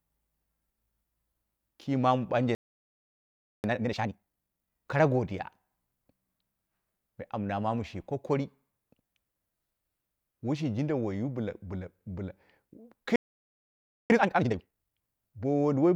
kii banje mamau na nene shani kara godiya, amna manu shi kokari, wai shi ɗinda waiwu bɨla bɨla kiris an jindai wu bo wunduwai